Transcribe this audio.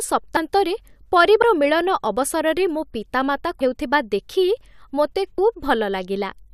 ସପ୍ତାହାନ୍ତରେ, ପରିବାର ମିଳନ ଅବସରରେ ମୋ ପିତାମାତା ହେଉଥିବା ଦେଖି ମୋତେ ଖୁବ୍ ଭଲ ଲାଗିଲା।